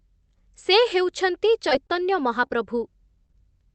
ସେ ହେଉଛନ୍ତି ଚୈତନ୍ୟ ମହାପ୍ରଭୁ ।